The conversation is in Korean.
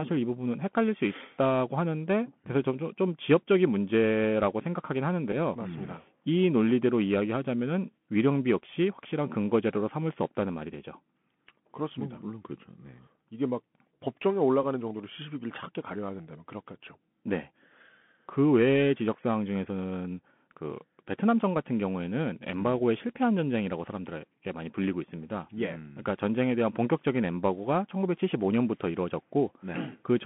사실 이 부분은 헷갈릴 수 있다고 하는데, 그래서 음. 좀, 좀, 좀 지엽적인 문제라고 생각하긴 하는데요. 맞습니다. 이 논리대로 이야기하자면은 위령비 역시 확실한 근거 자료로 삼을 수 없다는 말이 되죠. 그렇습니다. 뭐, 물론 그렇죠. 네. 이게 막 법정에 올라가는 정도로 시시비비를 작게 가려야 된다면 그렇겠죠. 네. 그 외의 지적사항 중에서는 그 베트남전 같은 경우에는 엠바고의 음. 실패한 전쟁이라고 사람들에게 많이 불리고 있습니다. 예. 음. 그러니까 전쟁에 대한 본격적인 엠바고가 1975년부터 이루어졌고 네. 그